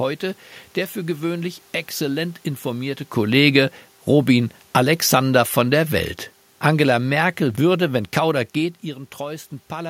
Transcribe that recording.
heute der für gewöhnlich exzellent informierte Kollege Robin Alexander von der Welt. Angela Merkel würde, wenn Kauder geht, ihren treuesten Paladin